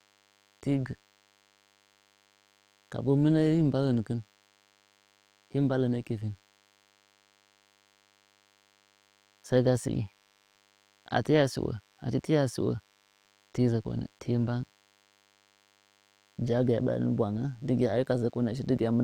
ti gɚ kaba mɨnɚɚ lim mba hɚnkɨh hɨm mba lenɚ tivih sai ga sɨe achitiya sɨo ti zɚkonɚ g amba jagɨya barin ɓwangɚn d ɨgɨya ayi ka dɨgɨya minɚ